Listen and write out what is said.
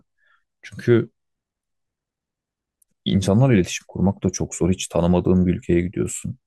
Çünkü insanlarla iletişim kurmak da çok zor. Hiç tanımadığın bir ülkeye gidiyorsun.